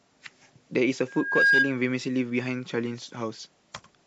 There IS A Food Court Selling Vermicelli behind Charline's House